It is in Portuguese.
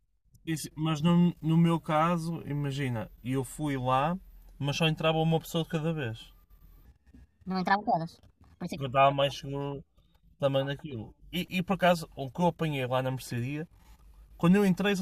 isso- mas no, no meu caso, imagina, eu fui lá, mas só entrava uma pessoa de cada vez, não entravam todas. Por isso é que eu estava mais seguro também daquilo. E, e por acaso, o que eu apanhei lá na mercearia Quando eu entrei só